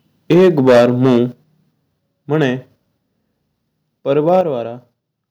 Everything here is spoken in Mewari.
एक बार मऊ मारे परिवार वाला